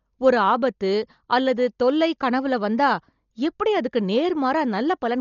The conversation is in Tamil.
ஒரு ஆபத்து, அல்லது தொல்லை கனவுல வந்தா, எப்டி அதுக்கு நேர்மாறா நல்ல பலன்